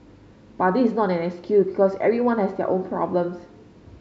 but this is not an excuse because everyone has their own problems